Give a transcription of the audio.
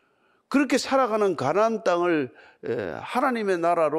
그렇게 살아가는 가나안 땅을 예, 하나님의 나라로